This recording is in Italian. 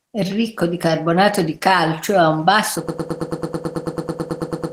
È ricco di carbonato di calcio e ha un basso